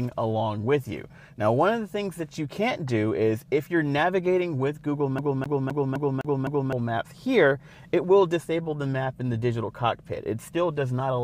along with you. Now, one of the things that you can't do is if you're navigating with Google Maps Maps here, it will disable the map in the digital cockpit. It still does not